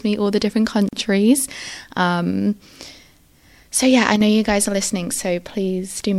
me all the different countries. Um, so, yeah, I know you guys are listening, so please do me